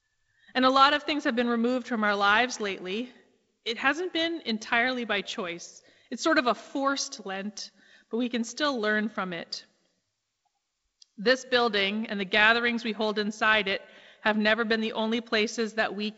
And a lot of things have been removed from our lives lately, it hasn't been entirely by choice. It's sort of a forced Lent, but we can still learn from it. This building and the gatherings we hold inside it have never been the only places that we